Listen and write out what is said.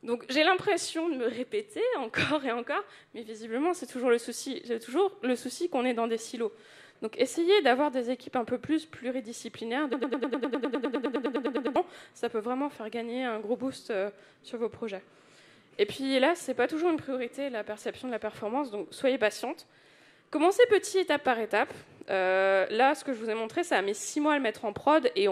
Donc j'ai l'impression de me répéter encore et encore, mais visiblement c'est toujours le souci, J'ai toujours le souci qu'on est dans des silos. Donc essayez d'avoir des équipes un peu plus pluridisciplinaires, de ça peut vraiment faire gagner un gros boost euh, sur vos projets. Et puis là, c'est pas toujours une priorité la perception de la performance, donc soyez patiente. Commencez petit étape par étape. Euh, là, ce que je vous ai montré, ça a mis six mois à le mettre en prod et